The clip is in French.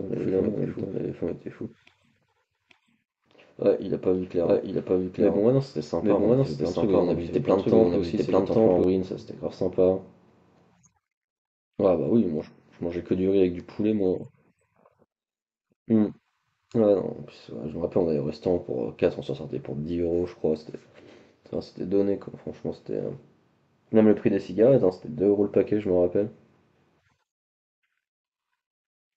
bouffait la main en même temps, l'éléphant était fou. Ouais, il a pas vu clair. hein. Mais bon, ouais, non, c'était sympa, on a fait plein de trucs, on a visité plein de temples aussi, c'est des temples en ruine, ça c'était grave sympa. Ouais, bah oui, moi je, je mangeais que du riz avec du poulet, moi. Hmm. Ouais, non, en plus, ouais, je me rappelle, on allait au restaurant pour euh, quatre on s'en sortait pour 10 euros, je crois, c'était Enfin, c'était donné, quoi. Franchement, c'était. euh, Même le prix des cigarettes, hein, c'était 2 euros le paquet, je me rappelle.